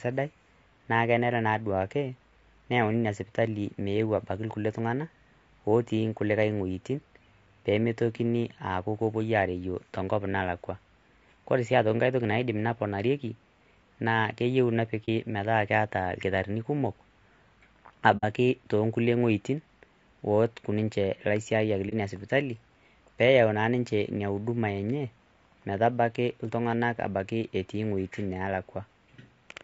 sidai naa kenare naa duake neyauni ina sipitali meeu abaiki kulie tung'anak ootii kulie wuejitin pee eku mitokini aapuo enkop nalakwa, ore sii enkae toki naisim neponari naa keyieu nepiki metaa keeta idakitarini kumok abaiki toonkulie wuejitin ooku ninche ilaisiayiaki lina sipitali pee eyau naa ninnche ina huduma, metabaiki iltung'anak toowuejitin pookin.